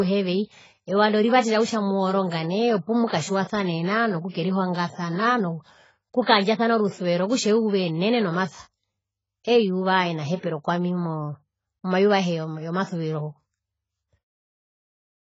mbuheveii eyuva ndo rivatera kutja muworongane opu mukatjiwasanena nokukerihongasanaa nokaandjasana orusuvero okutja eyuva enene nomasa euva enahepero kwami momauva ayehe yomasuviro.